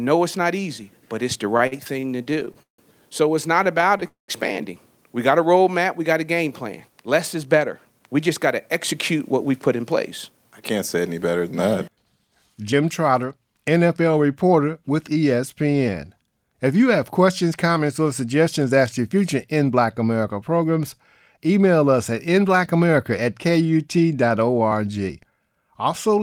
know it's not easy, but it's the right thing to do. So it's not about expanding. We got a roadmap, we got a game plan. Less is better. We just got to execute what we've put in place. I can't say any better than that. Jim Trotter, NFL reporter with ESPN. If you have questions, comments, or suggestions as to future In Black America programs, email us at inblackamerica at kut.org. Also,